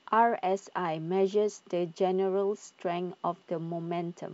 R S I measures the general strength of the momentum